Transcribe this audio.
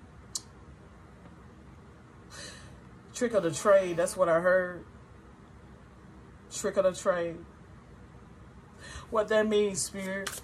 Trick of the trade, that's what I heard. Trick of the trade. What that means, spirit?